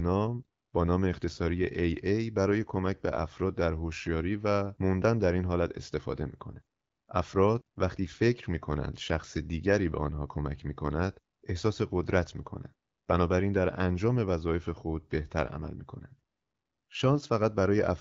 گمنام با نام اختصاری AA برای کمک به افراد در هوشیاری و موندن در این حالت استفاده میکنه. افراد وقتی فکر میکنند شخص دیگری به آنها کمک میکند، احساس قدرت میکنند. بنابراین در انجام وظایف خود بهتر عمل میکنند. شانس فقط برای